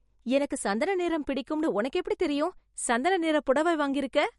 எனக்கு சந்தன நிறம் பிடிக்கும்னு உனக்கு எப்படித் தெரியும்? சந்தன நிற புடவை வாங்கியிருக்க?